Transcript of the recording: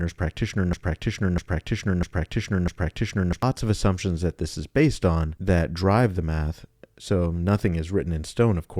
nurse practitioner lots of assumptions that this is based on that drive the math. So, nothing is written in stone, of